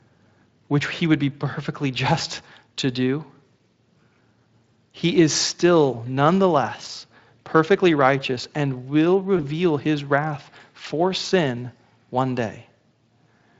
which he would be perfectly just to do. He is still, nonetheless, perfectly righteous and will reveal his wrath for sin one day.